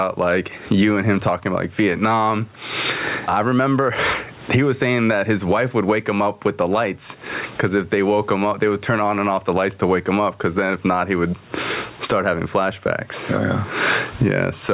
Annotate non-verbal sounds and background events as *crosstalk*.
like you and him talking about like Vietnam. I remember *laughs* he was saying that his wife would wake him up with the lights because if they woke him up, they would turn on and off the lights to wake him up because then if not, he would start having flashbacks. Oh, yeah. Yeah. So